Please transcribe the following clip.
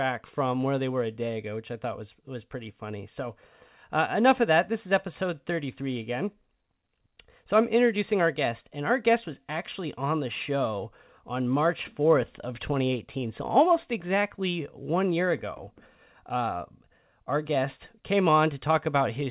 from where they were a day ago, which I thought was was pretty funny. So uh, enough of that. This is episode 33 again. So I'm introducing our guest, and our guest was actually on the show on March 4th of 2018, so almost exactly one year ago. Uh, our guest, came on to talk about his